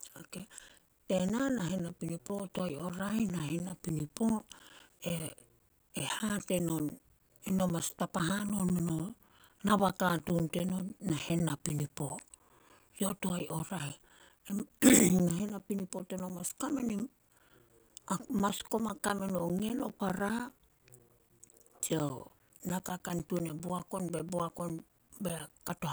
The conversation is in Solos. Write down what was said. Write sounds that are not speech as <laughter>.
<unintelligible> Tena nahen napinipo. Toae o raeh nahen napinipo, <hesitation> e hate non, eno mas tapa hanon meno naba katuun teno nahen napinipo, yo toae o raeh. <noise> Nahen napinipo teno mas kame nin, <hesitation> mas koma kame no ngen o para, tsio naka kan tuan e boak on- be boak on be kato